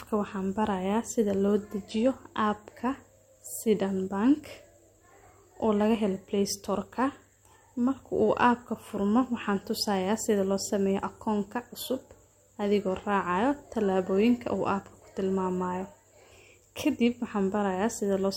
qofka waxan baraya sida loo dejiyo appka, sida bank oo laga helo playstorka, marka uu appka furmo waxan tusaya sida loo sameeyo akonka cusub adigo raacayo tilabooyinka uu appka tilmaamayo, kadib waxan baraya sida loo